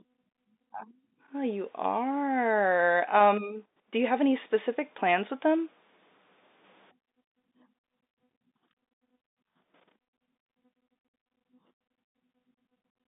Oh, you are. Um, do you have any specific plans with them?